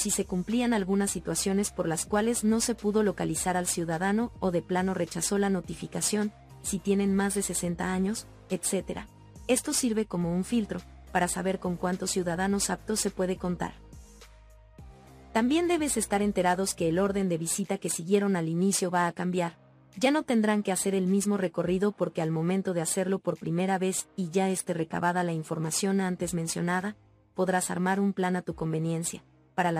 si se cumplían algunas situaciones por las cuales no se pudo localizar al ciudadano o de plano rechazó la notificación, si tienen más de 60 años, etc. Esto sirve como un filtro, para saber con cuántos ciudadanos aptos se puede contar. También debes estar enterados que el orden de visita que siguieron al inicio va a cambiar, ya no tendrán que hacer el mismo recorrido porque al momento de hacerlo por primera vez y ya esté recabada la información antes mencionada, podrás armar un plan a tu conveniencia, para las